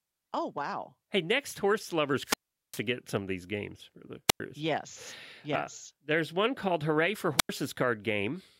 Oh wow! Hey, next horse lovers get some of these games for the cruise. Yes, uh, yes. Uh, there's one called "Hooray for Horses" card game.